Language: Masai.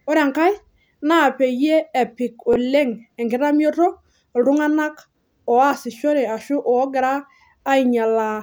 ore enkae naa peyie epik oleng enkitamioto iltung'anak oasishore ashu ogira ainyialaa